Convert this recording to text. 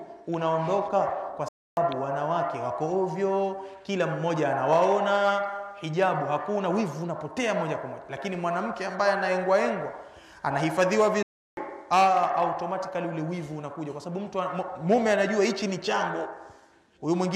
unaondoka kwa sababu wanawake wako ovyo, kila mmoja anawaona, hijabu hakuna, wivu unapotea moja kwa moja. Lakini mwanamke ambaye anaengwaengwa, anahifadhiwa vizuri, aa, automatically ule wivu unakuja, kwa sababu mtu mume anajua hichi ni chango. Huyu mwingine